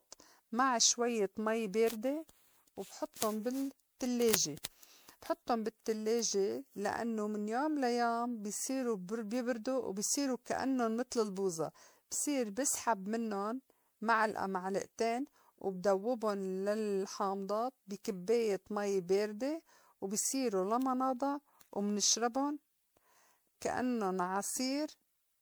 مع شويّة مي باردة وبحطُّن بالتلّاجة بحطُّن بالتلّاجة لإنّو من يوم ليوم بصيرو بيبر- بيبرده وبصيرو كإنُن متل البوظة. بصير بسحب منُّن معلقة معلقتين وبدوّبُن للحامضات بي كبّاية مي باردة وبصيرو لاموناضا ومنشربُن كإنّن عصير